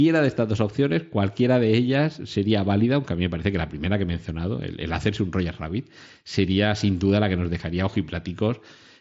de estas dos opciones, cualquiera de ellas sería válida, aunque a mí me parece que la primera que he mencionado, el, hacerse un Roger Rabbit, sería sin duda la que nos dejaría ojipláticos